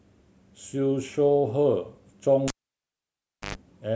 Siew Shaw Her Chong and